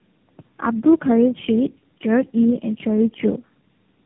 Abdul Kadir Syed Gerard Ee and Shirley Chew